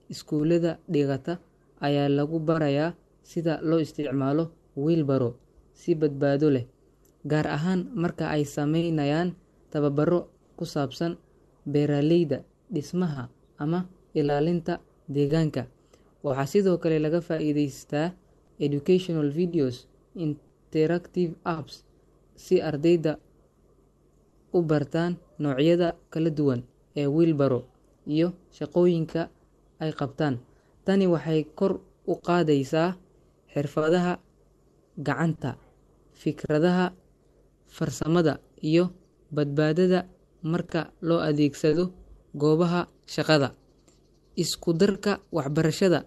iskuullada dhigata ayaa lagu barayaa sida loo isticmaalo wheelbarrow si badbaado leh, gaar ahaan marka ay sameynayaan tababaro ku saabsan beeraleyda, dhismaha, ama ilaalinta deegaanka. Waxaa sidoo kale laga faa’iidaystaa educational videos iyo interactive apps si ardaydu u bartaan noocyadha kala duwan ee wheelbarrow iyo shaqooyinka ay qabtaan. Tani waxay kor u qaadeysaa xirfadaha gacanta, fikradhaha farsamada, iyo badbaadada marka loo adeegsado goobaha shaqada. Isku darka waxbarashadha